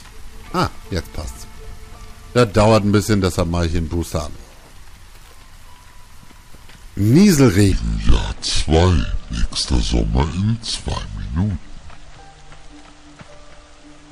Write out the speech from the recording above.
Ah, jetzt passt's. Das dauert ein bisschen, deshalb mache ich den Booster an. Nieselregen, Jahr 2. Nächster Sommer in zwei Minuten.